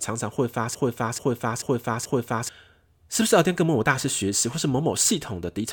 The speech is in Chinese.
常常会发生是不是要跟某某大师学习，或是某某系统的嫡